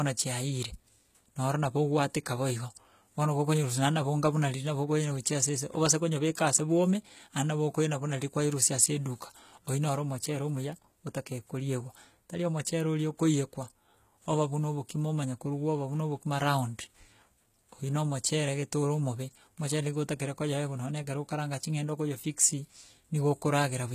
yago ebe egwansa